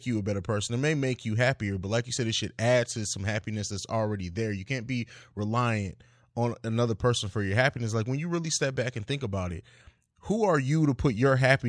you a better person. It may make you happier, but like you said it should add to some happiness that's already there. You can't be reliant on another person for your happiness. Like when you really step back and think about it, who are you to put your